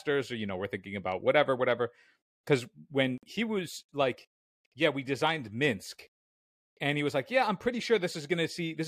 or you know we're thinking about whatever, whatever, because when he was like, yeah, we designed Minsc, and he was like, yeah, I'm pretty sure this is gonna see this